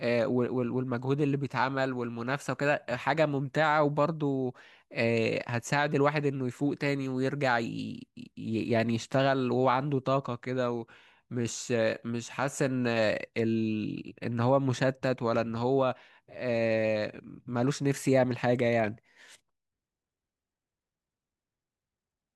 آه، وال- وال- والمجهود اللي بيتعمل والمنافسة وكده آه، حاجة ممتعة وبرضو آه، هتساعد الواحد انه يفوق تاني ويرجع ي... ي- يعني يشتغل وهو عنده طاقة كده ومش آه، مش حاسس ان آه، ال... ان هو مشتت ولا ان هو آه، ملوش نفسي يعمل حاجة يعني